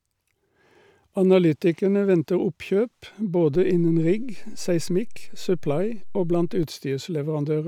Analytikerne venter oppkjøp både innen rigg , seismikk , supply og blant utstyrsleverandører.